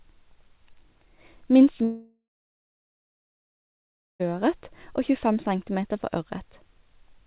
Minstemålene sjøørret, og 25 cm for ørret.